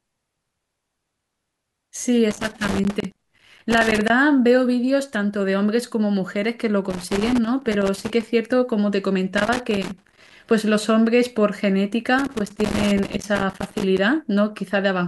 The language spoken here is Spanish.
Sí, exactamente. La verdad, veo vídeos tanto de hombres como mujeres que lo consiguen, ¿no? Pero sí que es cierto, como te comentaba, que pues los hombres por genética pues tienen esa facilidad, ¿no? Quizá de